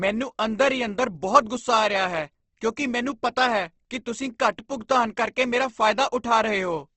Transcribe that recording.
ਮੈਨੂੰ ਅੰਦਰ ਹੀ ਅੰਦਰ ਬਹੁਤ ਗੁੱਸਾ ਆ ਰਿਹਾ ਹੈ ਕਿਉਂਕਿ ਮੈਨੂੰ ਪਤਾ ਹੈ ਕਿ ਤੁਸੀਂ ਘੱਟ ਭੁਗਤਾਨ ਕਰਕੇ ਮੇਰਾ ਫਾਇਦਾ ਉਠਾ ਰਹੇ ਹੋ।